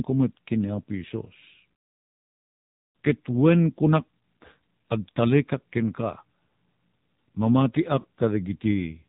ko met kinapi Isos. Ket wen kunak agtalekak ken ka mamati ak kadagiti